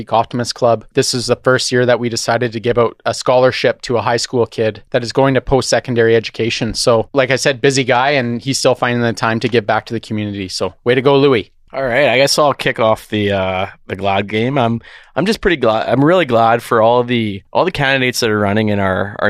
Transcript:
optimist club this is the first year that we decided to give out a scholarship to a high school kid that is going to post-secondary education so like i said busy guy and he's still finding the time to give back to the community so way to go louis all right, I guess I'll kick off the uh, the Glad game. I'm I'm just pretty glad. I'm really glad for all the all the candidates that are running in our our